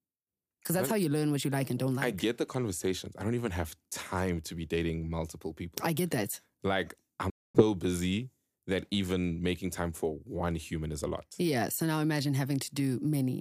Because that's how you learn what you like and don't like. I get the conversations. I don't even have time to be dating multiple people. I get that. Like, I'm so busy that even making time for one human is a lot. Yeah. So now imagine having to do many.